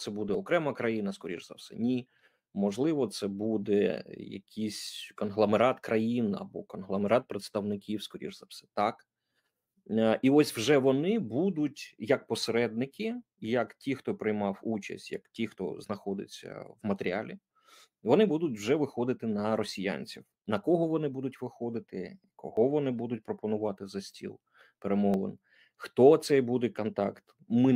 це буде окрема країна, скоріш за все, ні. Можливо, це буде якийсь конгломерат країн або конгломерат представників, скоріш за все, так. Е, і ось вже вони будуть як посередники, як ті, хто приймав участь, як ті, хто знаходиться в матеріалі, вони будуть вже виходити на росіянців. На кого вони будуть виходити, кого вони будуть пропонувати за стіл перемовин, хто цей буде контакт? Ми